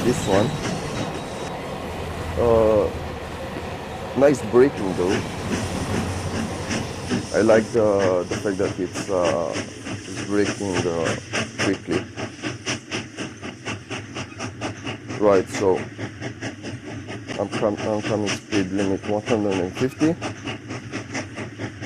this one. Uh, nice braking though. I like the, the fact that it's, uh, it's braking uh, quickly. Right, so I'm oncoming speed limit 150